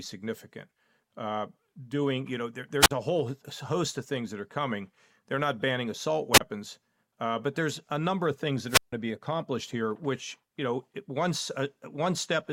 significant. Uh, doing, you know, there, there's a whole host of things that are coming. They're not banning assault weapons, uh, but there's a number of things that to be accomplished here, which you know, once uh, one step